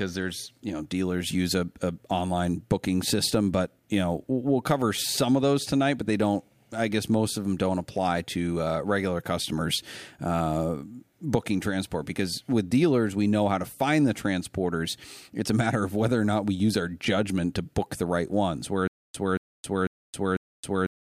there's you know dealers use a, a online booking system, but you know we'll cover some of those tonight, but they don't. I guess most of them don't apply to uh, regular customers. Uh, booking transport because with dealers we know how to find the transporters it's a matter of whether or not we use our judgment to book the right ones whereas